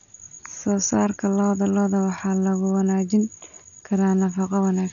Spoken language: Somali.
Soosaarka lo'da lo'da waxaa lagu wanaajin karaa nafaqo wanaagsan.